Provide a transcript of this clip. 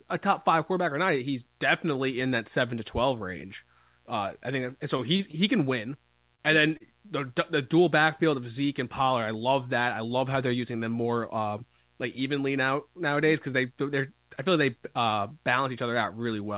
a top five quarterback or not, he's definitely in that seven to twelve range. Uh, I think and so. He's he can win, and then the the dual backfield of Zeke and Pollard. I love that. I love how they're using them more uh, like evenly now nowadays because they they're I feel like they uh, balance each other out really